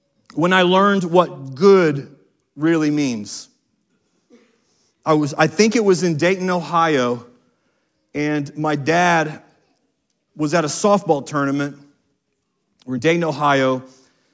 when I learned what good really means. I, was, I think it was in Dayton, Ohio, and my dad was at a softball tournament. We're in Dayton, Ohio.